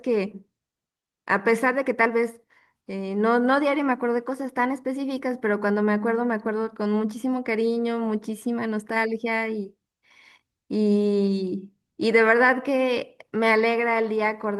que a pesar de que tal vez eh, no, no diario me acuerdo de cosas tan específicas, pero cuando me acuerdo, me acuerdo con muchísimo cariño, muchísima nostalgia Y, y de verdad que me alegra el día